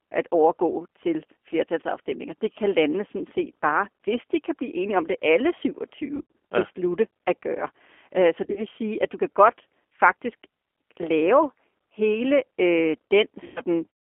at overgå til flertalsafstemninger. Det kan landene sådan set bare, hvis de kan blive enige om det, alle 27 ja. beslutte at gøre. Øh, så det vil sige, at du kan godt faktisk lave hele øh, den sådan